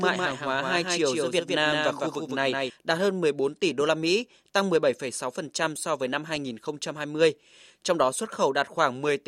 thương mại hàng hóa hai chiều giữa Việt Nam và khu vực này đạt hơn 14 tỷ đô la Mỹ, tăng 17,6% so với năm 2020. Trong đó xuất khẩu đạt khoảng 10 tỷ